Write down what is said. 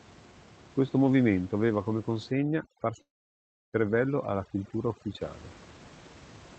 Questo movimento aveva come consegna "far cervello alla cultura ufficiale".